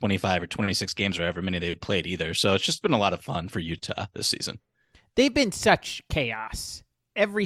25 or 26 games or however many they played either. So it's just been a lot of fun for Utah this season. They've been such chaos every